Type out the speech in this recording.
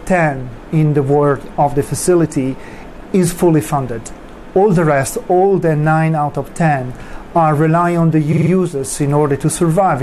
10 in the world of the facility is fully funded. All the rest, all the 9 out of 10, are relying on the users in order to survive,